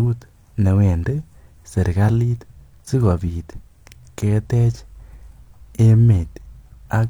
neweendi serikali sikobit ketech emet ak